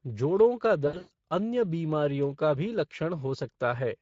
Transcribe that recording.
जोड़ों का दर्द अन्य बीमारियों का भी लक्षण हो सकता है।